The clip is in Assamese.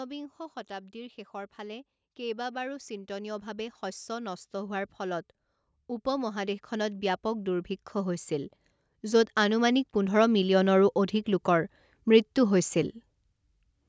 উনবিংশ শতাব্দীৰ শেষৰফালে কেইবাবাৰো চিন্তনীয়ভাৱে শস্য নষ্ট হোৱাৰ ফলত উপমহাদেশখনত ব্যাপক দুৰ্ভিক্ষ হৈছিল, য'ত আনুমানিক পোন্ধৰ মিলিয়নৰো অধিক লোকৰ মৃত্যু হৈছিল।